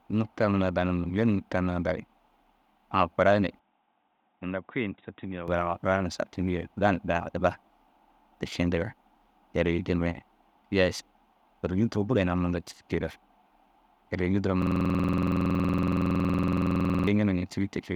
nukta hunaa daa nuŋi, mire nukta nûwa daa yîgi. Amma kûra- i ni ninda kûi ini tira tidima « amma guray ni šaha » jindigi ni kêrigi te mire kijaaši. Kêrigi nduroo bur ina munda cikii. Kêrigi duro nuu